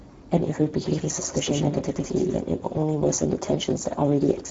and if we behave with suspicion and negativity then IT will only worsen the tensions that already